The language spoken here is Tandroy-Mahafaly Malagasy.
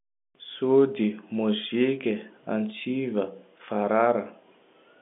Sody, moziky, antsiva, farara.